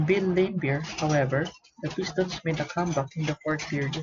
Bill Laimbeer, however, the Pistons made a comeback in the fourth period.